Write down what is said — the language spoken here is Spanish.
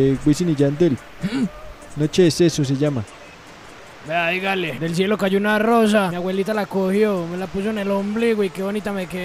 De Wisin y Yandel. Noche es eso, se llama. Vea, dígale. Del cielo cayó una rosa. Mi abuelita la cogió, me la puso en el ombligo y qué bonita me